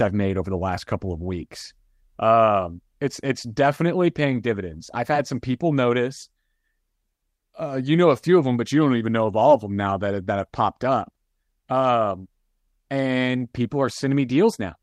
I've made over the last couple of weeks. Um, it's it's definitely paying dividends. I've had some people notice. Uh, you know a few of them, but you don't even know of all of them now that that have popped up. Um, and people are sending me deals now